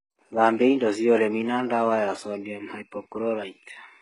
Thabia indo cĩa ũrĩmi na dawa ya sodium hypochlorite